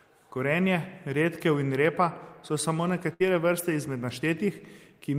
Korenje, redkev in repa so samo nekatere vrste izmed naštetih, ki jim